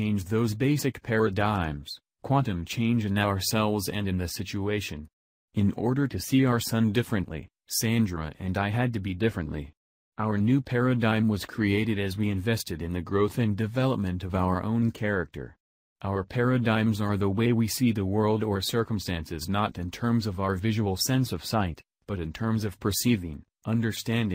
changed those basic paradigms, quantum change in ourselves and in the situation. In order to see our son differently, Sandra and I had to be differently. Our new paradigm was created as we invested in the growth and development of our own character. Our paradigms are the way we see the world or circumstances not in terms of our visual sense of sight, but in terms of perceiving, understanding,